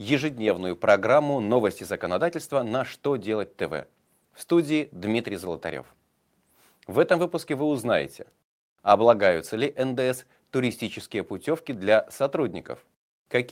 ежедневную программу «Новости законодательства. На что делать ТВ» в студии Дмитрий Золотарев. В этом выпуске вы узнаете, облагаются ли НДС туристические путевки для сотрудников, какие